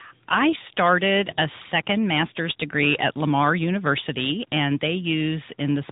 I started a second master's degree at Lamar University, and they use in this